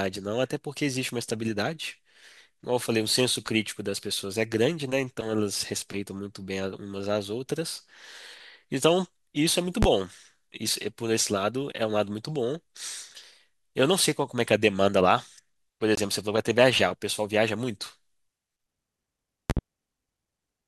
não, até porque existe uma estabilidade. Como eu falei, o senso crítico das pessoas é grande, né? Então elas respeitam muito bem a- umas às outras. Então, isso é muito bom. Isso, é- por esse lado, é um lado muito bom. Eu não sei qual, como é que é a demanda lá. Por exemplo, você falou que vai ter viajar. O pessoal viaja muito.